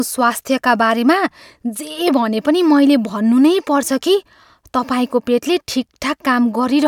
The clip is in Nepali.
स्वास्थ्यका बारेमा जे भने पनि मैले भन्नु नै पर्छ कि तपाईँको पेटले ठिकठाक काम